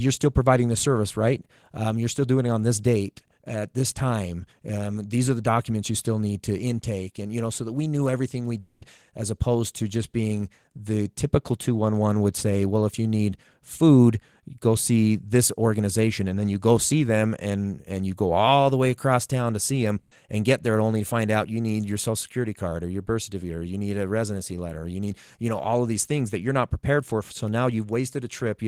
you're still providing the service, right? Um, you're still doing it on this date at this time. Um, these are the documents you still need to intake, and you know, so that we knew everything we as opposed to just being the typical 211 would say, well, if you need food, go see this organization, and then you go see them, and and you go all the way across town to see them, and get there only to find out you need your social security card or your birth certificate, or you need a residency letter, or you need you know all of these things that you're not prepared for. So now you've wasted a trip. You